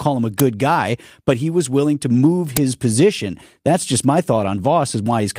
call him a good guy, but he was willing to move his position. That's just my thought on Vos is why he's